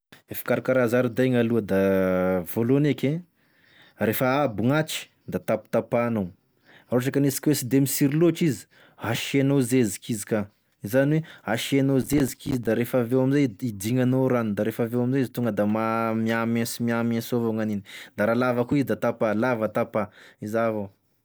Fikarakaragny zaridaigny aloha da, voalohany eky e, refa abo gn'ahitry da tapatapahanao, raha ohatry ka aniasika oe tsy de misiry lôtry izy asianao zeziky izy ka, zany oe asianao zeziky izy da refaveo amizay hidignanao rano da refaveo amizay izy tonga da ma- miamaiso miamaiso avao gn'aniny; da raha lava koa izy da tapà lava tapà, izà abao.